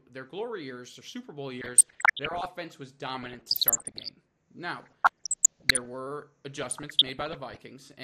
their glory years, their Super Bowl years, their offense was dominant to start the game. Now, there were adjustments made by the Vikings,